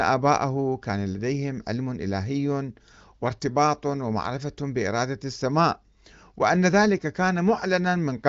آباءه كان لديهم علم إلهي وارتباط ومعرفة بإرادة السماء وأن ذلك كان معلنا من